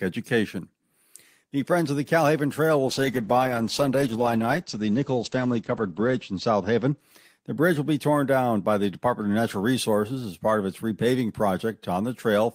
education. The Friends of the Kal-Haven Trail will say goodbye on Sunday, July 9th, to the Nichols family covered bridge in South Haven. The bridge will be torn down by the Department of Natural Resources as part of its repaving project on the trail